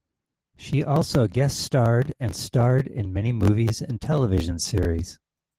She also guest starred and starred in many movies and television series.